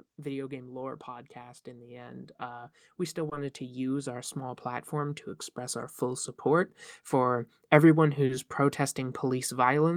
video game lore podcast in the end uh, we still wanted to use our small platform to express our full support for everyone who's protesting police violence